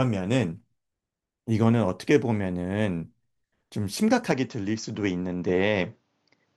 그러면은, 이거는 어떻게 보면은 좀 심각하게 들릴 수도 있는데,